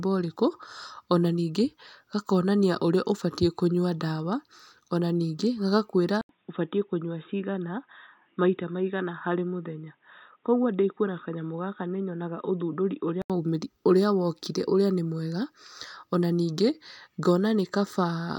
ũrĩkũ, ona ningĩ, gakonania ũrĩa ũbatiĩ kũnyua ndawa, ona ningĩ, magakwĩra ũbatiĩ kũnyua cigana, maita maigana harĩ mũthenya. Koguo ndĩkuona kanyamũ gaka nĩ nyonaga ũthundũri ũrĩa waumĩrire, ũrĩa wokire ũrĩa nĩ mwega, ona ningĩ, ngona nĩ kaba